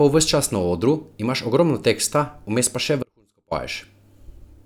pol ves čas na odru, imaš ogromno teksta, vmes pa še poješ!